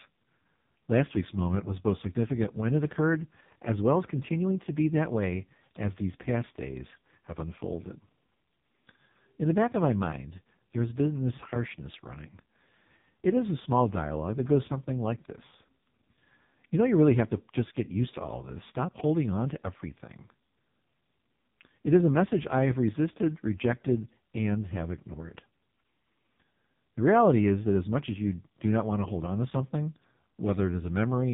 Last week's moment was both significant when it occurred as well as continuing to be that way as these past days have unfolded. In the back of my mind, there has been this harshness running. It is a small dialogue that goes something like this. You know, you really have to just get used to all this. Stop holding on to everything. It is a message I have resisted, rejected, and have ignored. The reality is that as much as you do not want to hold on to something, whether it is a memory,